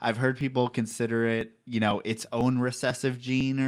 I've heard people consider it, you know, its own recessive gene or